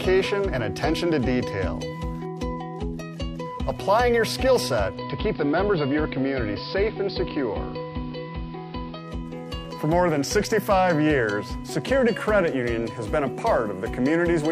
dedication and attention to detail. Applying your skill set to keep the members of your community safe and secure. For more than 65 years, Security Credit Union has been a part of the communities we